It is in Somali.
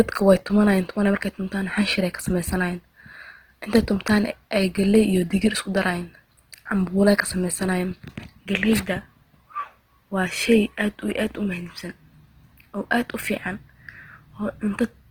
dadka waay tumanayan xanshir ayaa laga sameyna, inta latumo ayaa galey iyo digir lisku daraa cambula ayaa laga karsanaa, waa